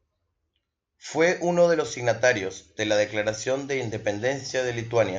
Fue uno de los signatarios de la declaración de independencia de Lituania.